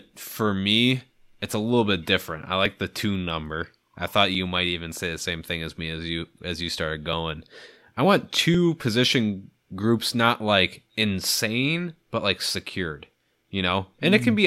for me, it's a little bit different. I like the two number. I thought you might even say the same thing as me as you as you started going. I want two position groups not like insane, but like secured, you know? And mm-hmm. it can mm. be